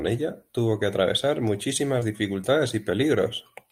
ella tuvo que atravesar muchísimas dificultades y peligros.